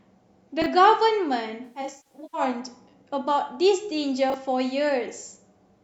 the Government has warned about this danger for years